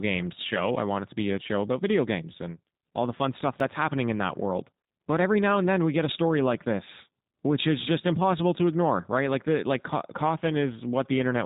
games show. I want it to be a show about video games and all the fun stuff that's happening in that world. But every now and then we get a story like this, which is just impossible to ignore, right? Like the like Cawthon is what the internet